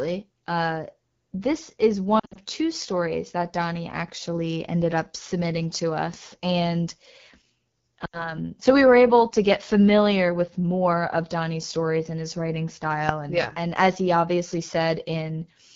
really. Uh, this is one of two stories that Donnie actually ended up submitting to us. And um, so we were able to get familiar with more of Donnie's stories and his writing style. And, yeah. and as he obviously said in